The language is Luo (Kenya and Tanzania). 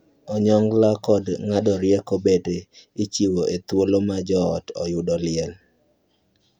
onyongla kod ng'ado rieko bende ichiwo e thuolo ma joot oyudo liel.